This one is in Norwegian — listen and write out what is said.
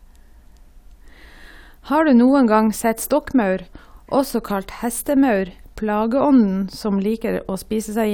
Har du noen gang sett stokkmaur, også kalt hestemaur, plageånden som liker å spise seg